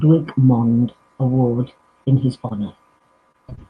Ludwig Mond Award in his honour.